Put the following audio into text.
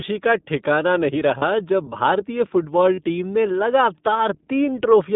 खुशी का ठिकाना नहीं रहा जब भारतीय फ़ुटबॉल टीम ने लगातार तीन ट्राफ़ियाँ